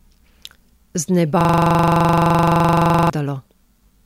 Z neba padalo.